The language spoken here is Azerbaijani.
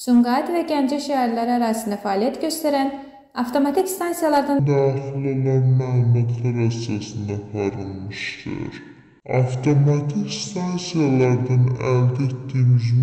Sumqayıt və Gəncə şəhərləri ərazisində fəaliyyət göstərən avtomatik stansiyalardan daxil olan məlumatlar əsasında aparılmışdır. Avtomatik stansiyalardan əldə etdiyimiz